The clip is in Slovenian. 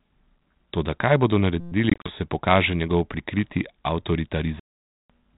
Toda kaj bodo naredili, ko se pokaže njegov prikriti avtoritarizem?